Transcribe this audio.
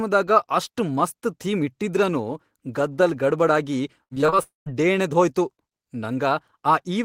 ಅಷ್ಟ್ ಮಸ್ತ್ ಥೀಮ್ ಇಟ್ಟಿದ್ರನೂ ಗದ್ದಲ್ ಗಡಬಡ್ ಆಗಿ ವ್ಯವಸ್ಥಾ ಢೇಣೆದ್ಹೋಯ್ತು, ನಂಗ ಆ